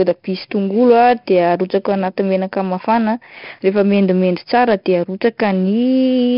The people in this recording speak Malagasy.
voatabia sy tongolo ah de arotsaka ao anaty menaka mafana ah ,refa mendimendy tsara de arotsaka ny